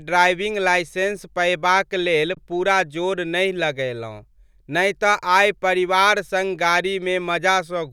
driving licence पयबाकलेल पूरा जोर नहि लगयलहुँ नहि तँ आइ परिवार सङ्ग गाड़ीमे मजासँ